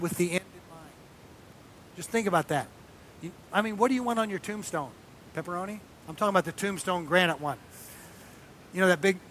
with the end in mind. Just think about that. You, I mean, what do you want on your tombstone? Pepperoni? I'm talking about the tombstone granite one. You know, that big